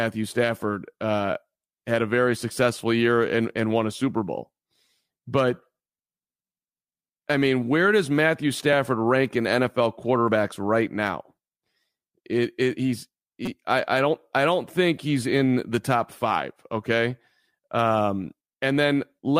Matthew Stafford uh, had a very successful year and, and won a Super Bowl. But I mean, where does Matthew Stafford rank in NFL quarterbacks right now? It, it he's he, I, I don't I don't think he's in the top five. Okay, um, and then